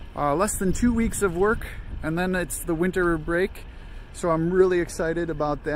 uh, less than two weeks of work and then it's the winter break. So I'm really excited about